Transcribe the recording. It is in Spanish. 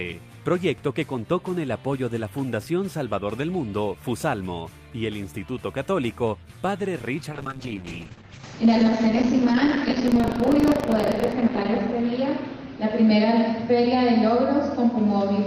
proyecto que contó con el apoyo de la Fundación Salvador del Mundo, Fusalmo, y el Instituto Católico Padre Richard Mangini. En Almacenes Simán es un orgullo poder presentar este día la primera feria de logros con